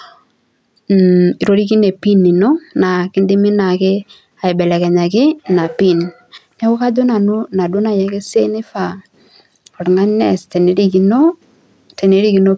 itorikine pin ino naa ekeidimi aibelekenyaki. ina pin eeku kajo nanu Ina ake esiai nifaa nees oltungani tenirikino.